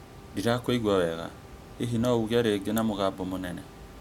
Ndĩrakũigua wega , hihi no uge rĩngĩ na mũgambo mũnene.